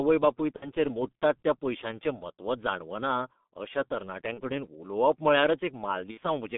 आवय बापूय तांचेर मोडटात त्या पयशांचें म्हत्व जाणवना अशा तरणाट्यांकडेन उलोवप म्हळ्यारच एक मालदिसांव